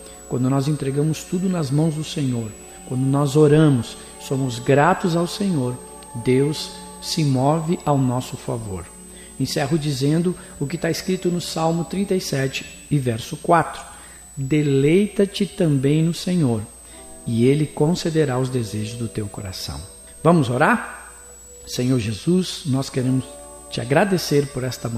Quando nós entregamos tudo nas mãos do Senhor, quando nós oramos, somos gratos ao Senhor, Deus se move ao nosso favor. Encerro dizendo o que está escrito no Salmo 37 e verso 4: Deleita-te também no Senhor, e Ele concederá os desejos do teu coração. Vamos orar? Senhor Jesus, nós queremos te agradecer por esta